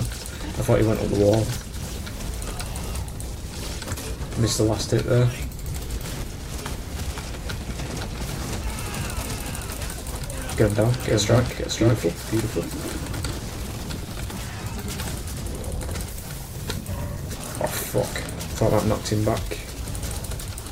I thought he went up the wall. Missed the last hit there. Get him down, get a strike. Beautiful. Oh fuck. Thought that knocked him back.